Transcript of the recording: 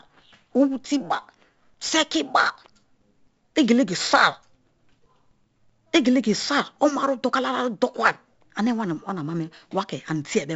owu tēē ba, sekiba, egelege soi, egele ge soi, o̠mu̠-aru doki, alali-aru do̠ku̠-e ane wani wana ama wake̠ ani tes be